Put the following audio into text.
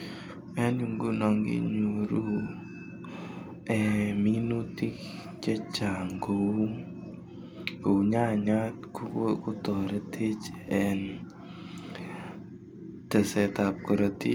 En yuu ngunon minutik chechang che uu ee minutik chechang kouu nyanyat ko kigotoretech en teset ab korotik